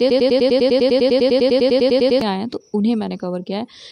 आए हैं तो उन्हें मैंने कवर किया है